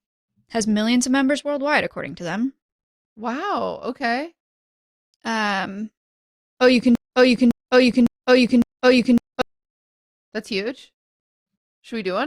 Has millions of members worldwide, according to them. Wow. Okay. Um, oh, you can That's huge. Should we do one?